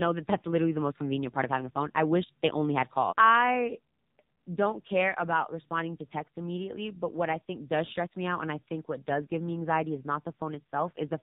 know that that's literally the most convenient part of having a phone. I wish they only had calls. I don't care about responding to text immediately. But what I think does stress me out, and I think what does give me anxiety is not the phone itself, is the